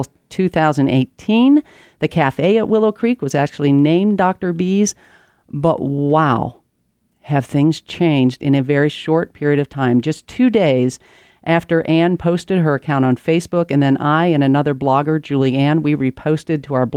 2018. The cafe at Willow Creek was actually named Dr. B's, but wow, have things changed in a very short period of time. Just two days after Ann posted her account on Facebook, and then I and another blogger, Julie Anne, we reposted to our